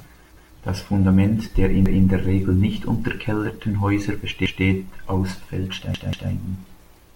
Das Fundament der in der Regel nicht unterkellerten Häuser besteht aus Feldsteinen.